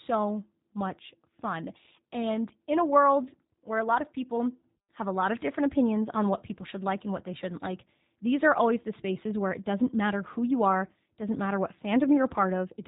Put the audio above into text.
so much fun. And in a world where a lot of people have a lot of different opinions on what people should like and what they shouldn't like, these are always the spaces where it doesn't matter who you are, doesn't matter what fandom you're a part of, it